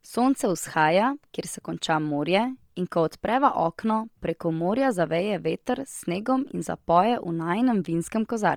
Sonce vzhaja, kjer se konča morje, in ko odpreva okno, preko morja zaveje veter s snegom in zapoje v najinem vinskem